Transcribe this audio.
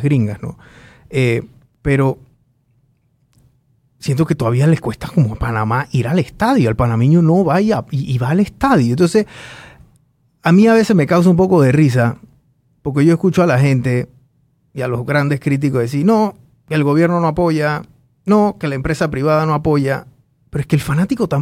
gringas, ¿no? Eh, pero siento que todavía les cuesta como a Panamá ir al estadio. Al panameño no vaya y va al estadio. Entonces, a mí a veces me causa un poco de risa porque yo escucho a la gente y a los grandes críticos decir, no, el gobierno no apoya, no, que la empresa privada no apoya, pero es que el fanático